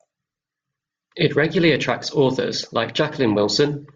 It regularly attracts authors like Jacqueline Wilson,